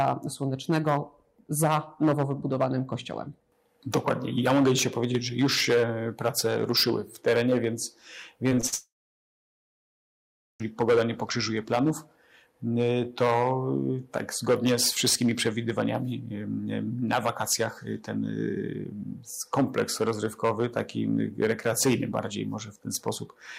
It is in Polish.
słonecznego za nowo wybudowanym kościołem. Dokładnie. Ja mogę dzisiaj powiedzieć, że już się prace ruszyły w terenie, więc, więc jeżeli pogoda nie pokrzyżuje planów, to tak zgodnie z wszystkimi przewidywaniami na wakacjach ten y, kompleks rozrywkowy, taki rekreacyjny bardziej może w ten sposób